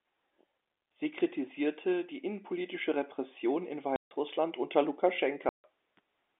Sie kritisierte die innenpolitische Repression in Weißrussland unter Lukaschenka.